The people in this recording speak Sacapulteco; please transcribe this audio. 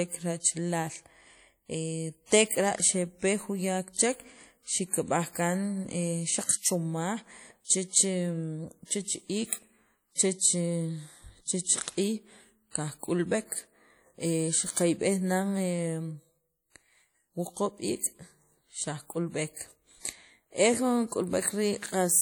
chek rachalaal, he tek'ara' xe pe juyak chek xikb'aj kaan he xaqchomaj chech he iik', chech q'iij qaj k'ulb'ek xaqiyb'ej nan wuquub' iik', ¡Xajk'ulb'ek! e jun k'ulb'ek rii'